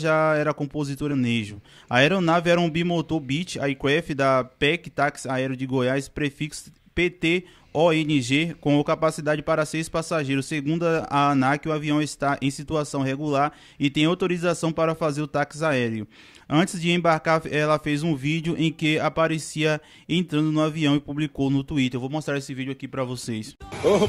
já era compositora sertanejo. A aeronave era um bimotor Beat, a da PEC Tax Aero de Goiás, prefixo PT ONG com capacidade para seis passageiros. Segundo a ANAC, o avião está em situação regular e tem autorização para fazer o táxi aéreo. Antes de embarcar, ela fez um vídeo em que aparecia entrando no avião e publicou no Twitter. Eu vou mostrar esse vídeo aqui para vocês. Ô,